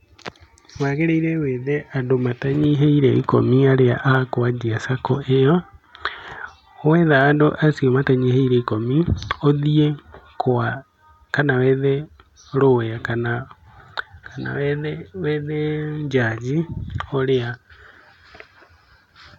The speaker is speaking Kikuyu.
Wagĩrĩire wethe andũ matanyihĩire ikũmi arĩa akũanjia cako ĩyo. Wetha andũ acio matanyihĩire ikumi, ũthiĩ kwa kana wethe lawyer kana wethe judge ũrĩa